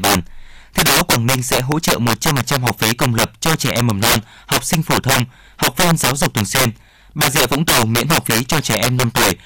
bàn. Theo đó, Quảng Ninh sẽ hỗ trợ 100% học phí công lập cho trẻ em mầm non, học sinh phổ thông, học viên giáo dục thường xuyên. Bà Rịa Vũng Tàu miễn học phí cho trẻ em 5 tuổi,